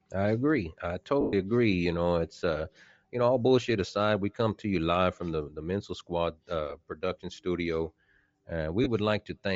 i agree i totally agree you know it's uh you know all bullshit aside we come to you live from the the menso squad uh, production studio uh, we would like to